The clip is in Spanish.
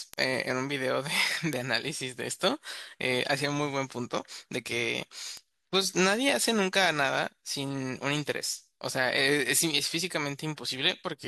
eh, en un video de, de análisis de esto, eh, hacía un muy buen punto de que, pues, nadie hace nunca nada sin un interés. O sea, eh, es, es físicamente imposible porque